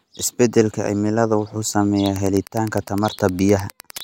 Isbeddelka cimilada wuxuu saameeyaa helitaanka tamarta biyaha.